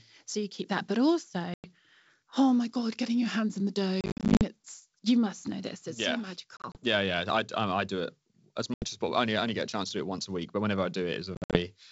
So you keep that. But also, oh my god, getting your hands in the dough. I mean, it's you must know this. It's yeah. so magical. Yeah, yeah. I, I, um, I do it as much as possible. I only I only get a chance to do it once a week, but whenever I do it, it's a very